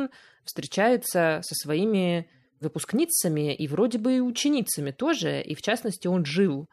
встречается со своими выпускницами и вроде бы и ученицами тоже. И в частности, он жил